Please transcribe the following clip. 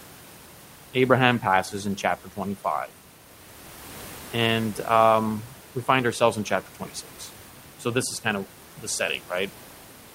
Abraham passes in chapter 25. And um, we find ourselves in chapter 26. So this is kind of the setting, right?